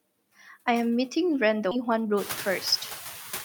I am meeting Randal Hwan Road first